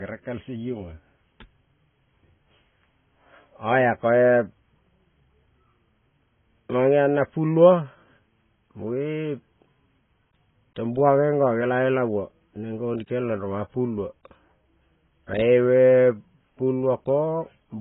gere kel se iong-nga, oia kae mang-geong na pulva, muge tong bua geng-onga gela elamua tineng goni kelneng nong manga pulva pulva kong